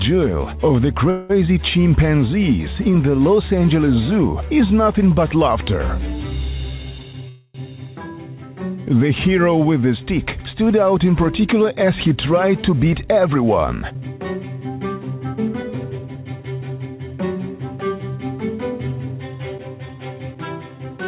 duel of the crazy chimpanzees in the Los Angeles Zoo is nothing but laughter. The hero with the stick stood out in particular as he tried to beat everyone.